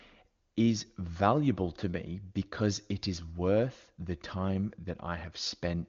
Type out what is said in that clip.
is valuable to me because it is worth the time that I have spent